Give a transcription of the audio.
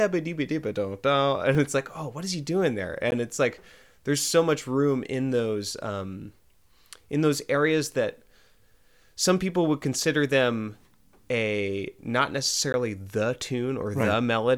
it's like oh what is he doing there and it's like there's so much room in those um, in those areas that some people would consider them a not necessarily the tune or right. the melody,